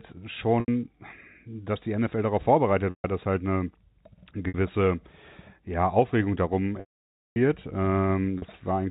schon, dass die NFL darauf vorbereitet dass halt eine gewisse ja, Aufregung darum wird. Ähm, das war